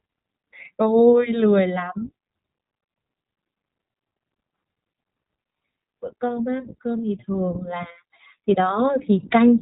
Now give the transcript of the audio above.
tôi lười lắm bữa cơm á bữa cơm thì thường là thì đó thì canh